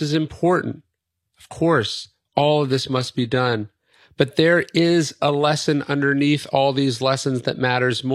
is important. Of course, all of this must be done but there is a lesson underneath all these lessons that matters